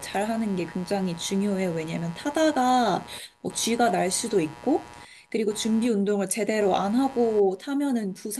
잘 하는 게 굉장히 중요해요. 왜냐하면 타다가 뭐 쥐가 날 수도 있고, 그리고 준비 운동을 제대로 안 하고 타면은 부상